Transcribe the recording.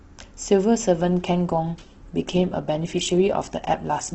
civil servant Ken Gong became A beneficiary of the app last